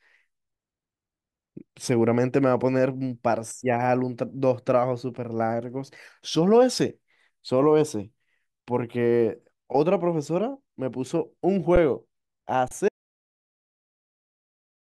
Seguramente me va a poner un parcial, un tra- dos trabajos súper largos. Solo ese, solo ese. Porque otra profesora me puso un juego, a hacer